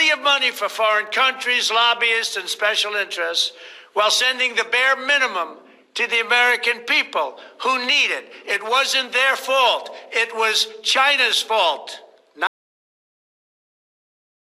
of money for foreign countries, lobbyists, and special interests while sending the bare minimum to the American people who need it. It wasn't their fault. It was China's fault, not